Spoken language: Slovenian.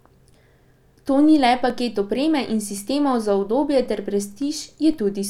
To ni le paket opreme in sistemov za udobje ter prestiž, je tudi